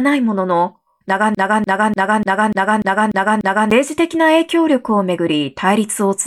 ないものの、長政治的な影響力をめぐり対立を続